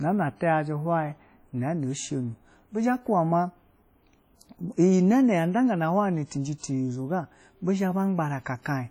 nana ati yaji hwayi ina na ishono bi zha ba ma. Iyi na ne ya nda gana hwayi nu cenji ti nyizo ga, bi zha ba gba raka kayi,